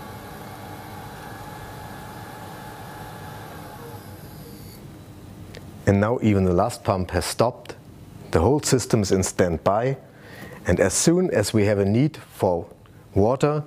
and now even the last pump has stopped. The whole system is in standby and as soon as we have a need for water,